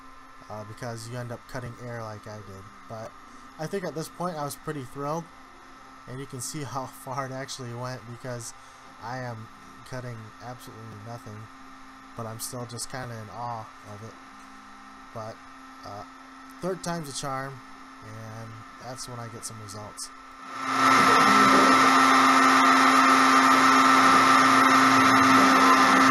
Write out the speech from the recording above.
uh, because you end up cutting air like I did. But I think at this point I was pretty thrilled, and you can see how far it actually went because I am cutting absolutely nothing, but I'm still just kind of in awe of it. But uh, third time's a charm, and that's when I get some results.